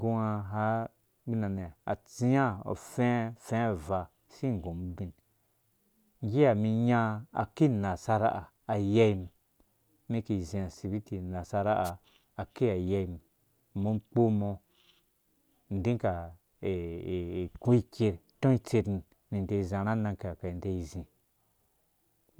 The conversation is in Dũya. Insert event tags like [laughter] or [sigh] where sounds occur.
igu unga har ubina nɛ atsi ã afɛɛ afɛɛg avaa nggu ha umum inya aki unasara ha ayeim mi ki izi asibiti nasara ha aki ha ayeim umum ikpɔ mɔ idinka [hesitation] uku iker itɔ itsetum ni ide izarha anang akiraki ide izi